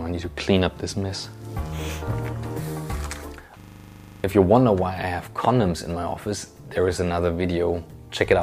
I need to clean up this mess. if you wonder why I have condoms in my office, There is another video. Check it